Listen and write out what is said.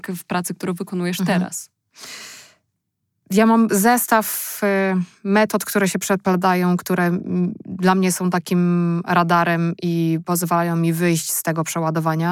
w pracy, którą wykonujesz mhm. teraz? Ja mam zestaw y, metod, które się przepadają, które dla mnie są takim radarem i pozwalają mi wyjść z tego przeładowania,